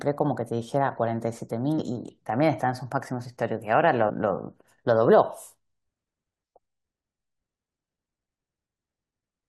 como que te dijera cuarenta y siete mil, y también están en sus máximos históricos. Y ahora lo, lo, lo dobló.